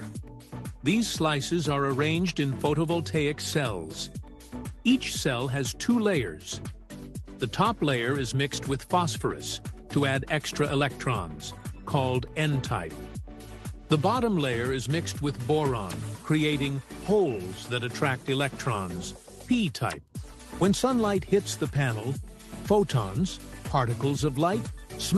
These slices are arranged in photovoltaic cells. Each cell has two layers. The top layer is mixed with phosphorus to add extra electrons, called N-type. The bottom layer is mixed with boron, creating holes that attract electrons, P-type. When sunlight hits the panel, photons, particles of light,